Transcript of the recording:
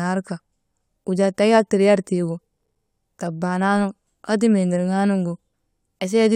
naarka wujaa tek yak tindriyartiiku tabaanaanu hedimee nirŋaa nuŋgu esee ti